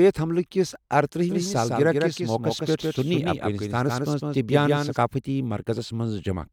حملہٕ كِس ارترٕہمس سالگرہ کِس موقعس پٮ۪ٹھ سُنی افغانستانس منٛز تبیان ثقٲفتی مرکزَس منٛز جمع